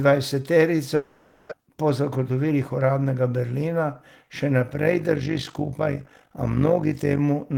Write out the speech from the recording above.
Sedemindvajseterica po zagotovilih uradnega Berlina še naprej drži skupaj, a mnogi temu